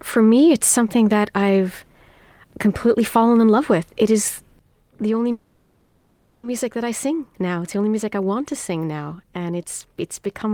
for me, it's something that I've completely fallen in love with. It is the only music that I sing now. It's the only music I want to sing now, and it's it's become my life. It's